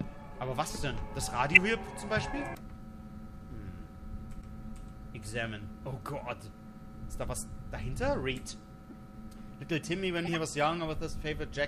Aber was denn? Das Radio hier zum Beispiel? Hm. Examine. Oh Gott. Ist da was dahinter? Read. Little Timmy, when he was young, with his favorite jacket